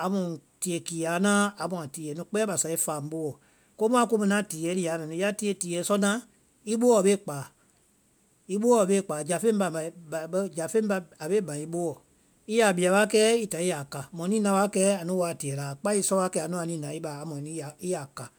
kɛ tiɛ kiyaa naã amu a tiɛ́ɛ nu kpɛ́ɛ basae fáa ŋ boo wɔ. Komuã komu na tiɛ́ɛ lia aa mɛ nu, ya tie tiɛ́ɛ sɔ naã i booɔ bee kpáá, i booɔ bee kpáa, jáfeŋ jáfeŋ ba- a be baŋ i boo wɔ. I yaa bia wa kɛ i táa i yáa ka, mɔnuĩ na wa kɛ anu woa tiɛ la, kpai sɔ wa kɛ anuã nu na i báa i yaa- i yaa ka,